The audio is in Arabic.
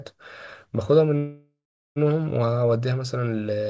باخدها منهم وأوديها مثلا